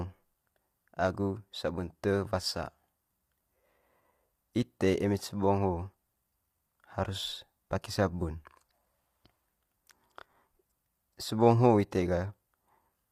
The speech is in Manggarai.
agu sabn te wasa, ite eme cebong ho harus pake sabun sebong ho ite gah